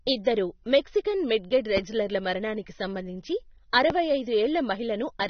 ఇద్దరు Mexican midget రెజ్లర్ల మరణానికి సంబంధించి అరవై ఐదు ఏళ్ల మహిళను